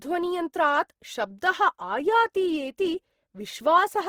कर्णध्वनियन्त्रात् शब्दः आयाति एति विश्वासः